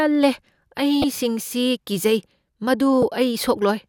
ꯇꯜꯂꯦ! ꯑꯩ ꯃꯤꯁꯤꯡ ꯁꯤ ꯀꯤꯖꯩ꯫ ꯃꯗꯨ ꯑꯩ ꯁꯣꯛꯂꯣꯏ꯫